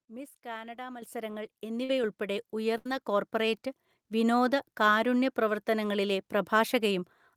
miss Canada മത്സരങ്ങൾ എന്നിവയുൾപ്പെടെ ഉയർന്ന കോർപ്പറേറ്റ്, വിനോദ, കാരുണ്യ, പ്രവര്‍ത്തനങ്ങളിലെ പ്രഭാഷകയും